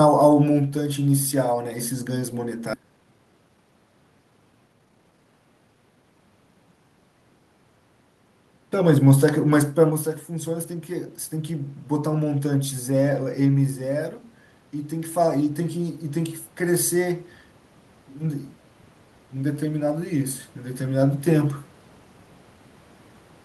ao montante inicial, né? Esses ganhos monetários, tá, mas mostrar que, mas para mostrar que funciona, você tem que, você tem que botar um montante zero, m zero e tem que, fa- e tem que, e tem que crescer em, em determinado isso, em determinado tempo.